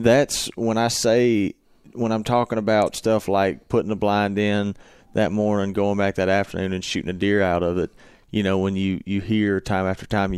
that's when I say when I'm talking about stuff like putting a blind in that morning, going back that afternoon and shooting a deer out of it. You know, when you you hear time after time, you